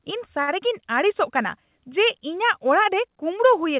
ᱤᱧ ᱥᱟᱹᱨᱤᱜᱤᱧ ᱟᱹᱰᱤᱥᱚᱜ ᱠᱟᱱᱟ ᱡᱮ ᱤᱧᱟᱹᱜ ᱚᱲᱟᱜ ᱨᱮ ᱠᱩᱸᱵᱲᱩ ᱦᱩᱭ